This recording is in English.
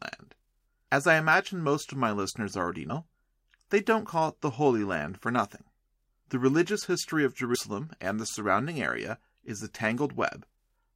Land. As I imagine most of my listeners already know, they don't call it the Holy Land for nothing. The religious history of Jerusalem and the surrounding area is a tangled web,